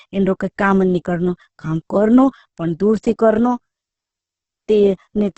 काम नी। करनो काम करनो पण दूर सी करनो नी